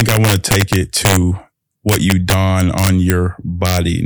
I want to take it to what you don on your body,